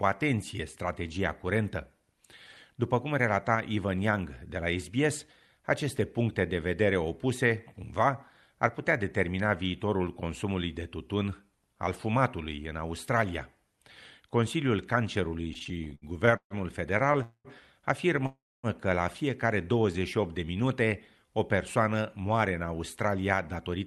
atenție strategia curentă. După cum relata Ivan Yang de la SBS, aceste puncte de vedere opuse, cumva, ar putea determina viitorul consumului de tutun al fumatului în Australia. Consiliul Cancerului și Guvernul Federal afirmă că la fiecare 28 de minute o persoană moare în Australia datorită